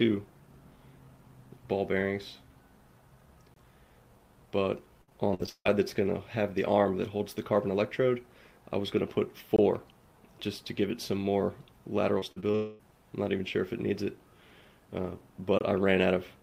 two ball bearings. But on the side that's going to have the arm that holds the carbon electrode, I was going to put four just to give it some more lateral stability. I'm not even sure if it needs it, uh, but I ran out of